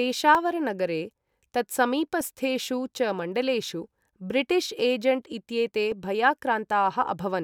पेशावरनगरे, तत्समीपस्थेषु च मण्डलेषु ब्रिटिश् एजण्ट् इत्येते भयाक्रान्ताः अभवन्।